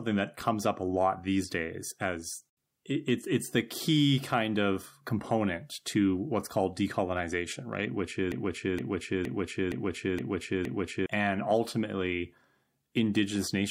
that comes up a lot these days as it's it's the key kind of component to what's called decolonization, right? Which is and ultimately, indigenous